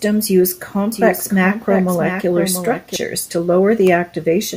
use complex macromolecular structures to lower the activation